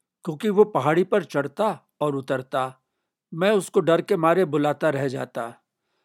क्योंकि वो पहाड़ी पर चढ़ता और उतरता मैं उसको डर के मारे बुलाता रह जाता